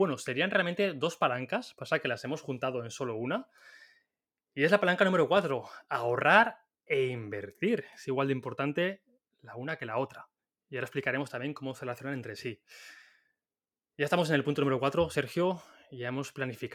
bueno, serían realmente dos palancas, pasa que las hemos juntado en solo una, y es la palanca número 4, ahorrar e invertir. Es igual de importante la una que la otra. Y ahora explicaremos también cómo se relacionan entre sí. Ya estamos en el punto número 4, Sergio. Ya hemos planificado,